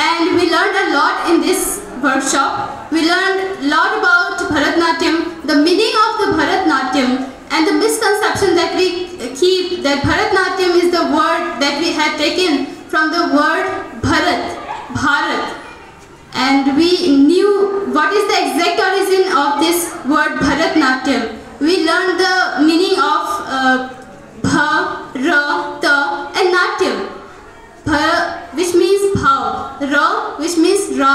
and we learned a lot in this workshop. We learned a lot about Bharatnatyam, the meaning of the Bharatnatyam and the misconception that we keep that Bharatnatyam is the word that we have taken from the word Bharat, Bharat. And we knew what is the exact word Bharatnatyam. We learned the meaning of uh, Bha, Ra, Ta and Natyam. Bha which means bhav, Ra which means